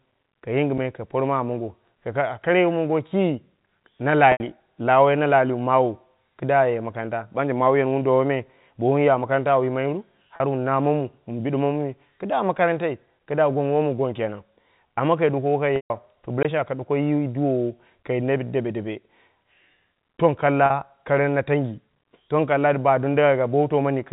aka yingɨmai kai porma amongo kai kara ye womongo ki na laali, la woi nalaahu, kidda a ye makaranta ɓanje mawiyan wun dowa me bo wowun ya makarantau au yimairu har wun naamamu wun biɗimamu kidda makarnati, kidda gom wom gwang kenan amma kai ɗuko woi kai yau bɨla shang aka ɗukoyi duwowo ka na dabe dabe, tong kalla kara natangi, tong kalla ba doni takai bo wutau mani